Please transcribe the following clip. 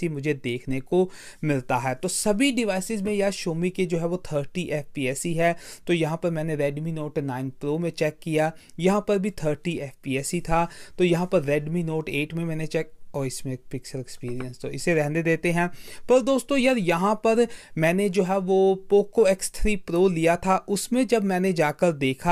ही मुझे देखने को मिलता है तो सभी डिवाइसेस में या शोमी के जो है वो थर्टी एफ ही है तो यहाँ पर मैंने रेडमी नोट नाइन प्रो में चेक किया यहाँ पर भी थर्टी एफ ही था तो यहाँ पर रेडमी नोट एट में मैंने चेक और इसमें पिक्सल एक्सपीरियंस तो इसे रहने देते हैं पर दोस्तों यार यहाँ पर मैंने जो है वो पोको एक्स थ्री प्रो लिया था उसमें जब मैंने जाकर देखा